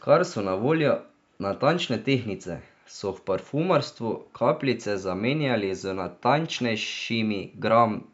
Odkar so na voljo natančne tehtnice, so v parfumarstvu kapljice zamenjali z natančnejšimi grami.